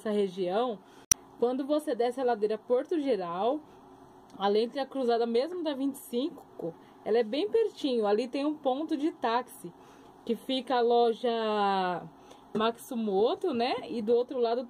essa região, quando você desce a ladeira Porto Geral, além de a cruzada mesmo da 25, ela é bem pertinho. Ali tem um ponto de táxi que fica a loja Matsumoto, né? E do outro lado